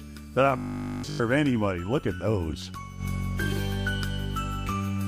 that I'm proud to serve anybody. Look at those.